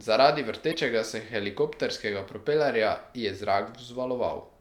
Zaradi vrtečega se helikopterskega propelerja je zrak vzvaloval.